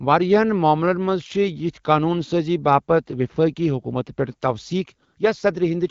واریٛاہ معاملَن منٛز چھِ یِس قونوٗن سٲزی باپتھ وفاقی حکوٗمتہٕ پٮ۪ٹھ توثیق یا صدرِ ہندٕچ